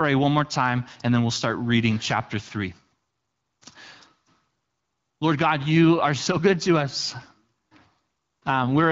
one more time, and then we'll start reading chapter 3. Lord God, you are so good to us. Um, we're